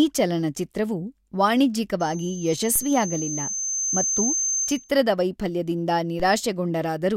ಈ ಚಲನಚಿತ್ರವು ವಾಣಿಜ್ಯಿಕವಾಗಿ ಯಶಸ್ವಿಯಾಗಲಿಲ್ಲ ಮತ್ತು ಚಿತ್ರದ ವೈಫಲ್ಯದಿಂದ ನಿರಾಶೆಗೊಂಡರಾದರೂ